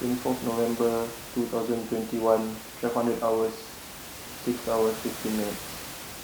twenty Fourth November two thousand twenty one twelve hundred hours six hours fifteen minutes